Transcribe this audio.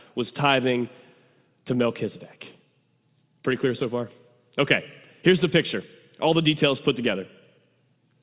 was tithing to Melchizedek. Pretty clear so far? Okay, here's the picture, all the details put together.